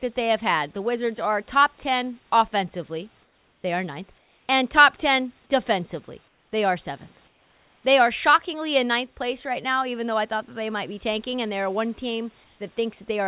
that they have had, the Wizards are top 10 offensively. They are ninth. And top 10 defensively. They are seventh. They are shockingly in ninth place right now, even though I thought that they might be tanking. And they are one team that thinks that they are